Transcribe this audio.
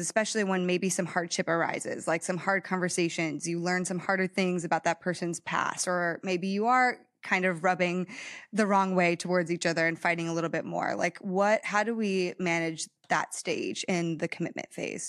especially when maybe some hardship arises, like some hard conversations, you learn some harder things about that person's past, or maybe you are kind of rubbing the wrong way towards each other and fighting a little bit more? Like, what, how do we manage that stage in the commitment phase?